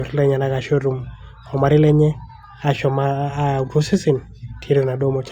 lenyenak ashu ormarei lenye ashom ayau oladuoo sesen tiatua enaduoo